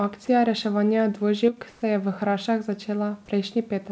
akcija reševanja dvoživk se je v Hrašah začela prejšnji